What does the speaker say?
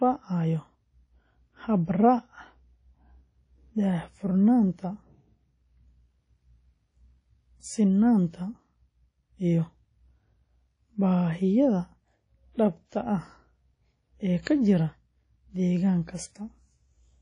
raacayo hab-raaca daahfurnaanta, sinnaanta, iyo baahiyaha dhabta ah ee ka jira deegaan kasta,